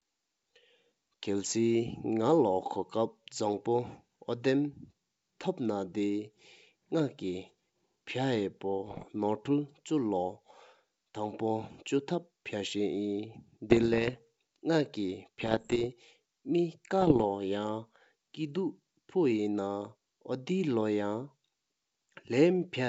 དེ་པ་ནག་ཀེ་ཕ་པ་མེ་ཀ་ལོ་ཡང་ཀེ་འདུ་པ་དུའེ་མ་འོ་དེ་ལོ་ཡང་ལམ་ཕ་དེ་ཇོ་ཤའིན།